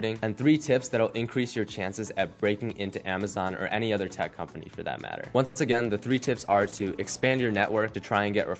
and three tips that'll increase your chances at breaking into Amazon Amazon or any other tech company for that matter. Once again, the three tips are to expand your network to try and get